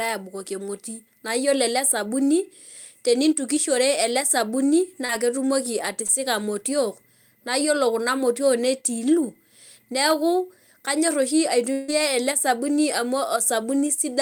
abukoki emoti naa iyiolo ele sabuni , tenintukishore ele sabuni naa ketumoki atisika imotioo naa yiolo kuna motioo neitiilu , niaku kanyor oshi aitumia ele sabuni amu osabuni sidai